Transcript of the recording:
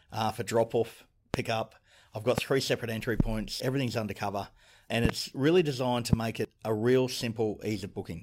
uh, for drop off, pick up. I've got three separate entry points. Everything's undercover and it's really designed to make it a real simple ease of booking.